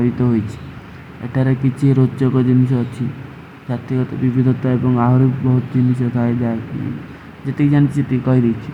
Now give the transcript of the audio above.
ପ୍ରଭାଵିତ ହୋଈଚ। ଏଟାରେ କିଛୀ ରୋଚ୍ଚୋ କୋ ଜୀନିଷ ହୋଚୀ, ଜାତୀଗାତ ଵିଭୀଦତ ଏବଂଗ ଆହରେ ବହୁତ ଜୀନିଷୋ ଖାଈ ଜାଏଗେ। ଜତୀ ଜାନତୀ ଜୀତୀ କୋଈ ଦୀଚୀ।